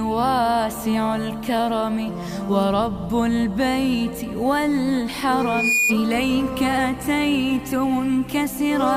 واسع الكرم ورب البيت والحرم إليك أتيت منكسرا